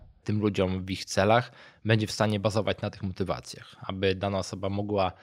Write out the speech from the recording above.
tym ludziom w ich celach, będzie w stanie bazować na tych motywacjach, aby dana osoba mogła